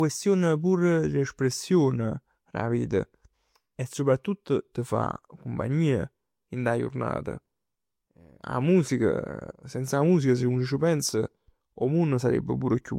questione pur 'e espressione d' 'a vita. E soprattutto t' fa cumpagnia dint 'a jurnat. 'A musica, senza 'a musica, si uno ci pensa 'o munn sarebbe pur chiù